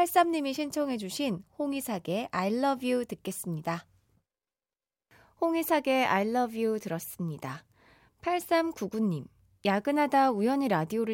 신청해주신 홍이삭의 I love you 듣겠습니다. 홍이삭의 I love you 들었습니다. 8399님, 야근하다 우연히 라디오를